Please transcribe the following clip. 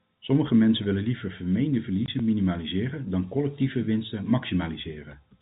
Sommige mensen willen liever vermeende verliezen minimaliseren dan collectieve winsten maximaliseren.